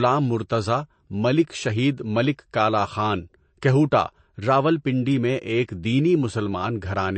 غلام مرتضٰی ملک شہید ملک کالا خان، کہوٹہ، راولپنڈی میں ایک دینی مسلمان گھرانے